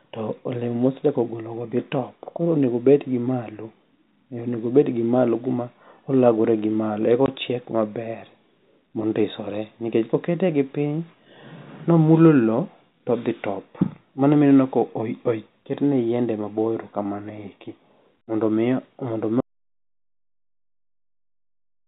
to olemo mosechako golo go dhi top koro onego obed gi malo kuma olagore gi malo eko chiek maber mondosore. Nikech kokete gi piny nomulo low to odhi top. Mano omiyo ineno oket ne yiende maboyo kamano eki. Mondo miyo